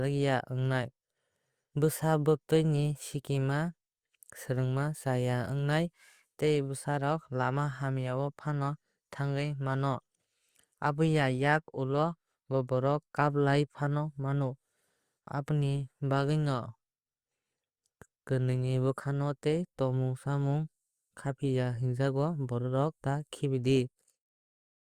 ya ongnai. Bwsa butui ni sikima swrungma chaiya ongnai tei bswarok lama hamya o fano thangwui mano. Aboni yak ulo borok kaglai fano mano. Amoni bagwui no kwnui ni bwkha tei tomung chamung khapiya hingjago borokno ta khibidi.